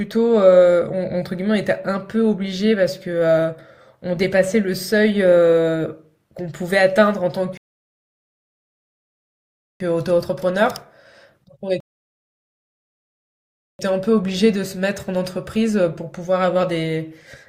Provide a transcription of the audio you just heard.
plutôt, euh, on- entre guillemets, on était un peu obligé parce que euh, on dépassait le seuil euh, qu'on pouvait atteindre en tant qu'auto-entrepreneur. On était un peu obligé de se mettre en entreprise euh, pour pouvoir avoir des,